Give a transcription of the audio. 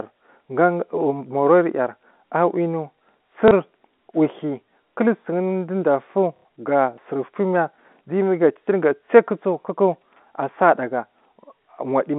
yar awinu sir, uhi kulsun du da afu ga siri fumiya du imi acitiri ga tsaku so a saridaga wadiyi